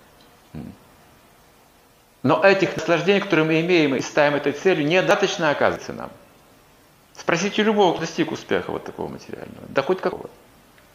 Но этих наслаждений, которые мы имеем и ставим этой целью, недостаточно оказывается нам. Спросите любого, кто достиг успеха вот такого материального. Да хоть какого.